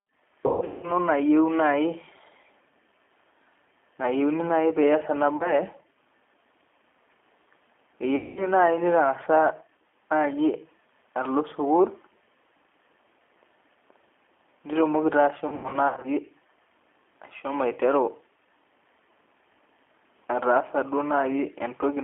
Ore eng'eno nayeu naji nayeuni naji piyas ena bae eyauni naji ning'as naji alo sukul nitumoki ashomo naji ashomo aiteru ataasa naaji entokii